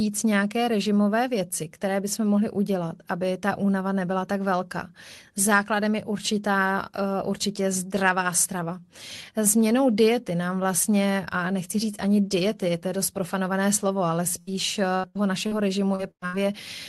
říct nějaké režimové věci, které bychom mohli udělat, aby ta únava nebyla tak velká. Základem je určitá, eh, určitě zdravá strava. Změnou diety nám vlastně, a nechci říct ani diety, to je dost profanované slovo, ale spíš eh, toho našeho režimu je právě